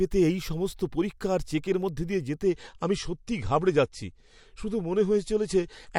পেতে এই সমস্ত পরীক্ষা আর চেকের মধ্য দিয়ে যেতে আমি সত্যিই ঘাবড়ে যাচ্ছি। শুধু মনে হয়ে চলেছে